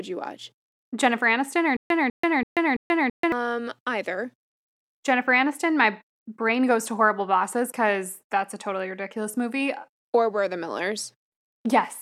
would you watch? Jennifer Aniston or Um, either. Jennifer Aniston, my Brain goes to horrible bosses because that's a totally ridiculous movie. Or We're the Millers? Yes,